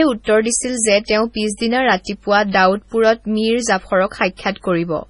উত্তৰ দিছিল যে তেওঁ পিছদিনা ৰাতিপুৱা দাউদপুৰত মীৰ জাফৰক সাক্ষাৎ কৰিব।